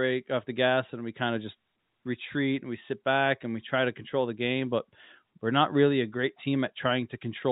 brake off the gas and we kind of just retreat and we sit back and we try to control the game but we're not really a great team at trying to control